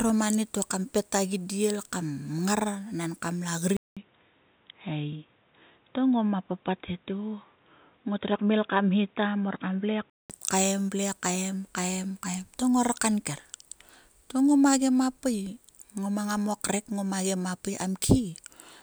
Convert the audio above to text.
herom anirto kam pet a gidiel kam mngar nang enkam la griei. To ngoma papat he o ngot re kmel ka mhe ta kam kta vle kaem kaem kaemâ to ngor kanker. To mgoma gem a pui ngoma ngam o krek ngomagem a pui kam khi.